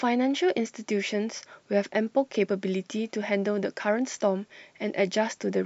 financial institutions will have ample capability to handle the current storm and adjust to the